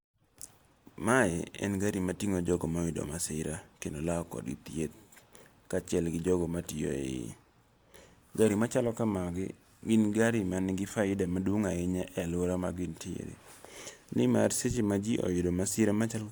Mae en gari mating'o jogo ma oyudo masira kendo laro kodgi thieth, kaachiel gi jogo matiyo eiye. Gari machalo kamagi, gin gari man gi faida maduong' ahinya e aluora ma gintiere. Nimar seche maji oyudo masira machalo